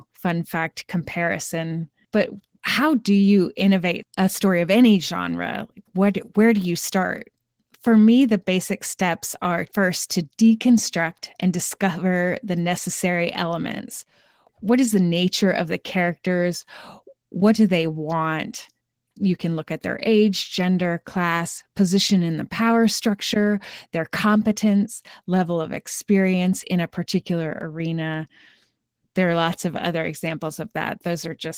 fun fact comparison. But how do you innovate a story of any genre? What, where do you start? For me, the basic steps are first to deconstruct and discover the necessary elements. What is the nature of the characters? What do they want? You can look at their age, gender, class, position in the power structure, their competence, level of experience in a particular arena. There are lots of other examples of that. Those are just